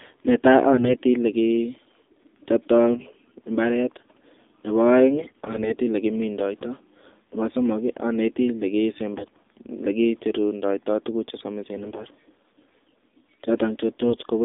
Netaa aneti olikachapta mbaret, nebo ae'ng aneti olekimindoita, nebo somok aneti olekicherundoiata tukuk chesomisen en mbar choto che tot kowech